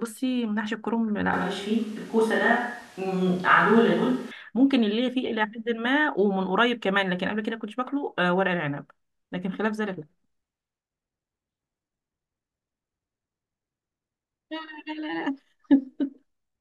بصي محشي الكرنب لا ماليش فيه الكوسة ده مم، عدو لدود ممكن اللي هي فيه الى حد ما ومن قريب كمان لكن قبل كده كنتش باكله أه ورق العنب لكن خلاف ذلك لا لا لا لا